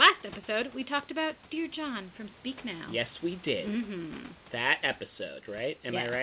last episode, we talked about Dear John from Speak Now. Yes, we did. Mm-hmm. That episode, right? Am yeah, I